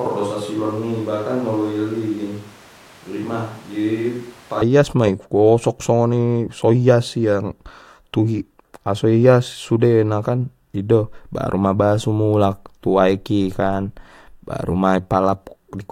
do sasilon niba kan molo iligin ima i paias ma i gosok soni so ias ia dungi aso ias sudena kan ido baru ma basu ma mulak tu aek i kan baruma i palap